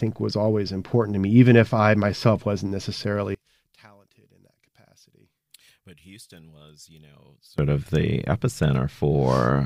think was always important to me, even if I myself wasn't necessarily talented in that capacity. But Houston was, you know, sort of the epicenter for